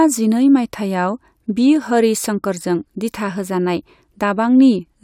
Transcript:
जिनै माइथायाव बि हरिश शंकरजों दिथा होजानाय दाबांनि